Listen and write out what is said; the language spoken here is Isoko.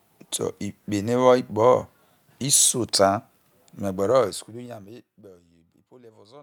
te ikpe no ero ikpe isoi tao yome gbe isun kulu nya tao toa me je kpoho ipoli evao ozona